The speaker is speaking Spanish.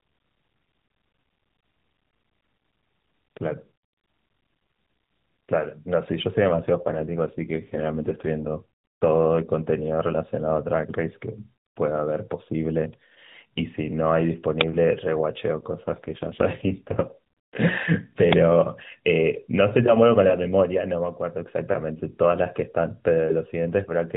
Claro, claro. No sé, yo soy demasiado fanático, así que generalmente estoy viendo todo el contenido relacionado a Drag Race que pueda haber posible. Y si no hay disponible, rewatcheo cosas que ya haya visto. Pero eh, no soy tan bueno con la memoria, no me acuerdo exactamente todas las que están, pero de los siguientes brackets,